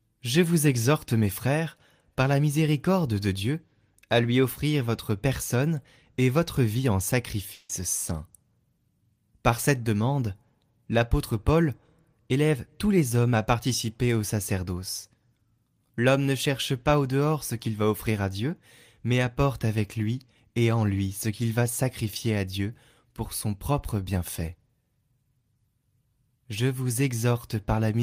Je vous exhorte, mes frères, par la miséricorde de Dieu, à lui offrir votre personne et votre vie en sacrifice saint. Par cette demande, l'apôtre Paul élève tous les hommes à participer au sacerdoce. L'homme ne cherche pas au dehors ce qu'il va offrir à Dieu, mais apporte avec lui et en lui ce qu'il va sacrifier à Dieu pour son propre bienfait. Je vous exhorte par la